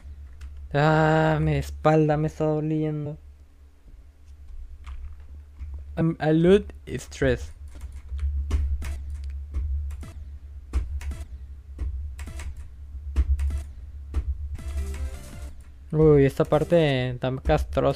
Ah, mi espalda me está doliendo. I'm a Uy, esta parte tan castrosa.